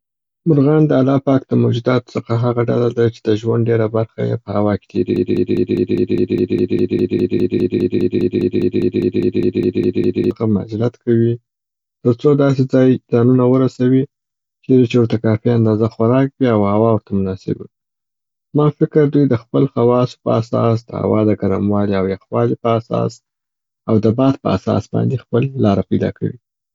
مرغان د الله پاک د موجوداتو څخه هغه ډله ده چې د ژوند ډېره برخه یې په هوا کي تیریږي. څخه مهاجرت کوي تر څو داسي ځای ځانونه ورسوي چیري چې ورته کافي اندازه خوراک وي او هوا ورته مناسبه وي. زما په فکر دوي د خپل خواصو په اساس، د هوا د ګرموالي او یخوالي په اساس او د باد په اساس باندي خپل لاره پیدا کوي.